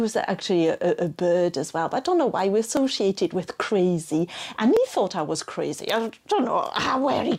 are actually a, a, bird as well. But I don't know why we associate it with crazy. And he thought I was crazy. I don't know where he